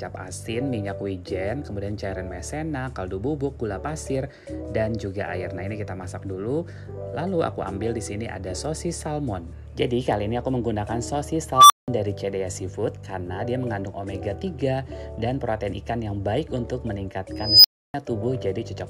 asin, minyak wijen, kemudian cairan mesena kaldu bubuk, gula pasir, dan juga air. Nah ini kita masak dulu. Lalu aku ambil di sini ada sosis salmon. Jadi kali ini aku menggunakan sosis dari CDA Seafood karena dia mengandung omega 3 dan protein ikan yang baik untuk meningkatkan tubuh. Jadi cocok